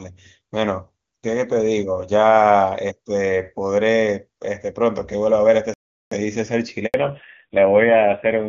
Bueno, ¿qué te digo? Ya este, podré, este, pronto que vuelva a ver a este que dice ser chileno, le voy a hacer